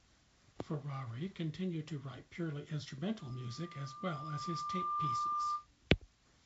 Ferrari continued to write purely instrumental music as well as his tape pieces.